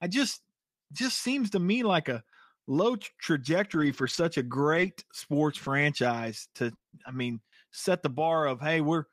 I just just seems to me like a low t- trajectory for such a great sports franchise to. I mean, set the bar of hey, we're